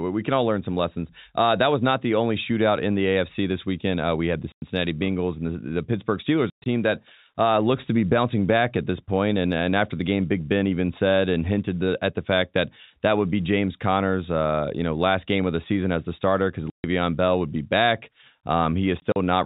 we can all learn some lessons. Uh, that was not the only shootout in the AFC this weekend. Uh, we had the Cincinnati Bengals and the, the Pittsburgh Steelers, a team that uh, looks to be bouncing back at this point. And and after the game, Big Ben even said and hinted the, at the fact that that would be James Conner's uh, you know last game of the season as the starter because Le'Veon Bell would be back. Um, he is still not